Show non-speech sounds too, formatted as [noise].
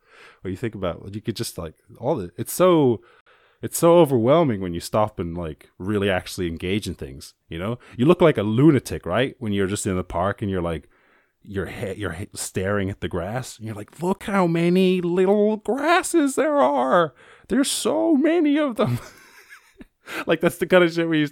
When you think about you could just like all the it's so it's so overwhelming when you stop and like really actually engage in things, you know? You look like a lunatic, right? When you're just in the park and you're like your head you're staring at the grass and you're like, "Look how many little grasses there are. There's so many of them." [laughs] [laughs] like that's the kind of shit we used